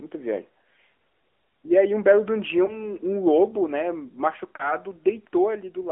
muita viagem. E aí, um belo de um dia, um lobo, né, machucado, deitou ali do